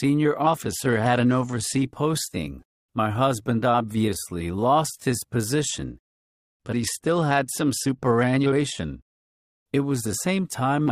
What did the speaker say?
senior officer had an overseas posting. My husband obviously lost his position, but he still had some superannuation. It was the same time my